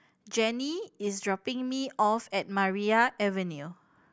Jannie is dropping me off at Maria Avenue